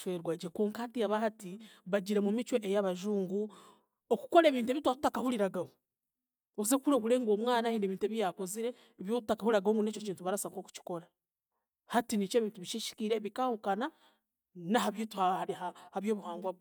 akashwerwa gye konka hatiiya aba hati, bagiire omu micwe ey'Abajungu, okukora ebintu ebi twatutakahuriragaho, oze kuhurira ohurire ngu omwana hiine ebintu ebi yaakozire ebyotakahuriragaho ngu n'ekyo kintu baraasa nk'okukikora hati nikyo ebintu bishiishikiire bikaahukana n'ahabitwa haby'obuhangwa